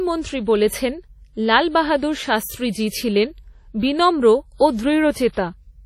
প্রধানমন্ত্রী বলেছেন, লাল বাহাদুর শাস্ত্রী জি ছিলেন বিনম্র ও দৃঢ়চেতা।